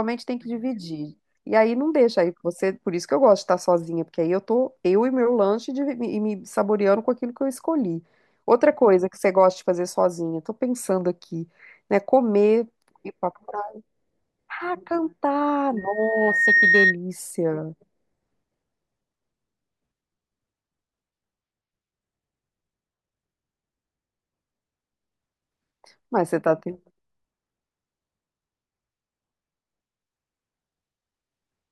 geralmente tem que dividir. E aí não deixa aí você, por isso que eu gosto de estar sozinha, porque aí eu tô eu e meu lanche de- e me saboreando com aquilo que eu escolhi. Outra coisa que você gosta de fazer sozinha, tô pensando aqui, né, comer, ir pra- praia, ah, cantar. Nossa, que delícia. Mas você tá tendo.